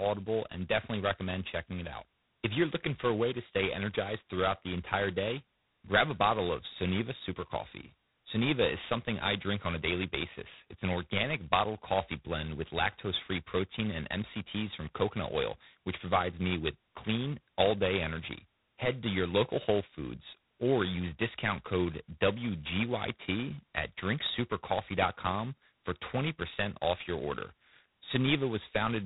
Audible and definitely recommend checking it out. If you're looking for a way to stay energized throughout the entire day, grab a bottle of Sunniva Super Coffee. Sunniva is something I drink on a daily basis. It's an organic bottled coffee blend with lactose free protein and MCTs from coconut oil, which provides me with clean, all day energy. Head to your local Whole Foods or use discount code WGYT at drinksupercoffee.com for 20% off your order. Sunniva was founded